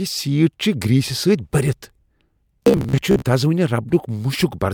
set چھ گریٖسہٕ سۭتۍ بٔرتھ تہٕ مےٚ چُھ دزوٕنہ ربڑک مشک